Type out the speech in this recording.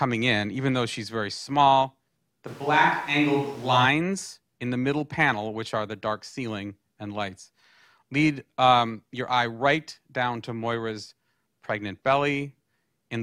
coming in, even though she's very small. The black angled lines in the middle panel, which are the dark ceiling and lights, lead um, your eye right down to Moira's pregnant belly in